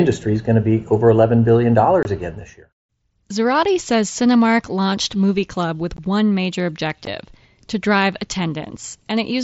industry is going to be over $11 billion again this year. Zoradi says Cinemark launched Movie Club with one major objective to drive attendance, and it uses